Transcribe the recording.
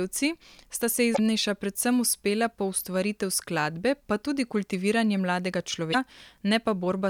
pevci sta se ji najpomembnejša predvsem uspela poustvaritev skladbe pa tudi kultiviranje mladega človeka, ne pa borba